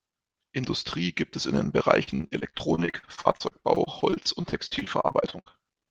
Industrie gibt es in den Bereichen Elektronik, Fahrzeugbau, Holz- und Textilverarbeitung.